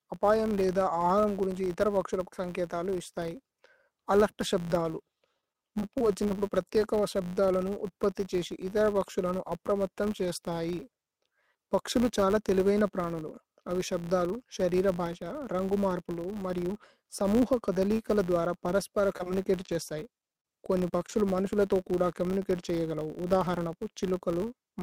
അപയമ്। ലേദ ആരമ് ഗുനുന്ഛി ഇഥര പക്ശലകു। സന്കേതലു ഇസ്ഥൈ അലേര്ത് ശബ്ദലു മുപ്പു। ഉഛിനപുദു പ്രതേകവ ശബ്ദലനു। ഉത്പത്തി ഛേശി ഇഥര പക്ശലനു। അപ്രമത്തമ് ഛേസ്ഥൈ പക്ശുലു ഛല। തേലിവൈന പ്രനുലു അവേ ശബ്ദലു। ശരിരഭസ രന്ഗുമര്പുലു മര്യു। സമുഹകദലികല ദുവര പരസ്പരമ്। ചോമ്മുനിചതേ ഛേസ്ഥൈ കോനി പക്ശുലു। മനുസുല തോ കുദ ചോമ്മുനിചതേ। ഛേയഗലൌ ഉദഹരനകു ഛിലുകലു